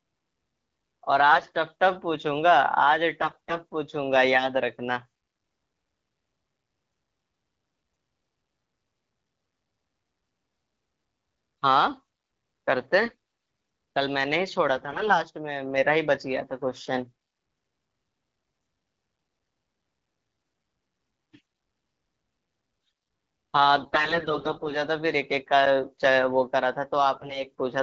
और आज tough tough पूछूंगा आज टफ टफ पूछूंगा याद रखना हाँ करते हैं कल मैंने ही छोड़ा था ना लास्ट में मेरा ही बच गया था क्वेश्चन हाँ पहले दो दो पूछा था फिर एक एक का च- वो करा था तो आपने एक पूछा